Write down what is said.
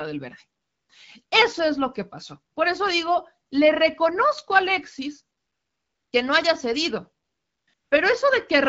del verde. Eso es lo que pasó. Por eso digo, le reconozco a Alexis que no haya cedido, pero eso de que